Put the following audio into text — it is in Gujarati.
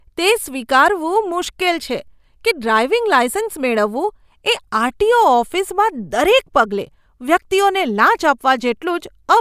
તે સ્વીકારવું મુશ્કેલ છે કે ડ્રાઈવિંગ લાઈસન્સ મેળવવું એ આર.ટી.ઓ. ઓફિસમાં દરેક પગલે વ્યક્તિઓને લાંચ આપવા જેટલું જ